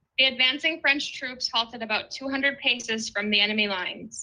The advancing French troops halted about two hundred paces from the enemy lines.